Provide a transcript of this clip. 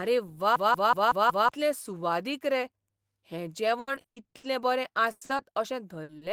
आरे व्वा! कितलें सुवादीक रे, हें जेवण इतलें बरें आसत अशें धल्लेंच